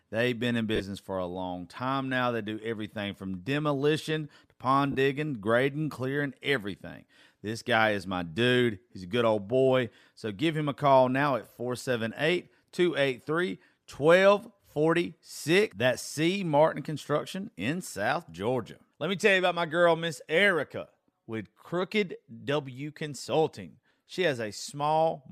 They've been in business for a long time now. They do everything from demolition to pond digging, grading, clearing, everything. This guy is my dude. He's a good old boy. So give him a call now at 478 283 1246. That's C. Martin Construction in South Georgia. Let me tell you about my girl, Miss Erica with Crooked W Consulting. She has a small